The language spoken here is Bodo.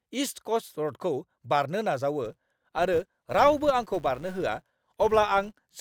इस्ट क'स्ट र'डखौ बारनो नाजावो आरो रावबो आंखौ बारनो होआ, अब्ला आं